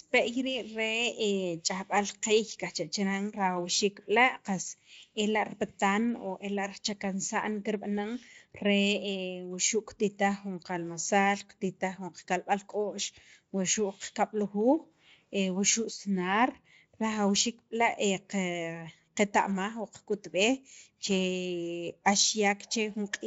sipe'y rii' re ch'ajb'al qeey qajcha' chiran rajawxiik b'la' qas ela' ripatan o ela' richakansa'n kirb'anan re wuxu' kitijtaj jun kalmasal, kitijtaj jun qakalb'al k'o'x kitijtaj kab'lujuuj wuxu' sanar rajawxiik b'la' qaqeta'maj o qak'utb'ej che axyak che jun